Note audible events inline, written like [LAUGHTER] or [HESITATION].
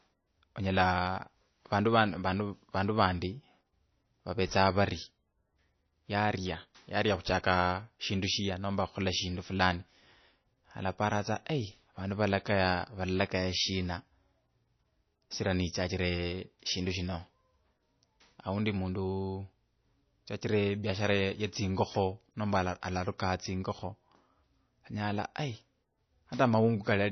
onyela. vandu vanilla vand vandu vandi vavetsa vari. yaria. yaria khuchaka aa shindu shiya nomba khukhola shindu fulani. Alapara tsa aii vandu valakaya shina shichira nichachire shindu shino. Aundi mundu. uchachire ebiashara ye tsingokho nomba ala alaruka tsingokho. olanyola aii [HESITATION] ata maungu kalalya.